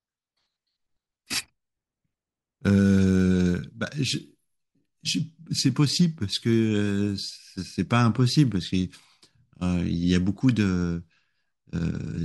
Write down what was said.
euh, bah, je- je- c'est possible parce que euh, c'est c'est pas impossible parce qu'il y a beaucoup de Euh,